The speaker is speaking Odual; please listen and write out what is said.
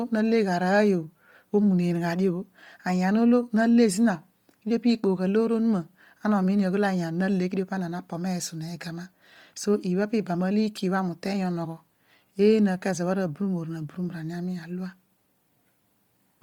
anyan olo na he zina kedio ana esu anyan obho oledio zina. Kedio ana ta pina gho meegama kaman leamen ka duma kaduma ibaha pi. bam alile :olo ami uteeny onogho eena kezo bho aburumor na buru mara ni ami alua.